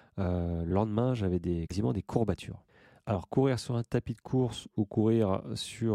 euh, le lendemain, j'avais des, quasiment des courbatures. Alors, courir sur un tapis de course ou courir sur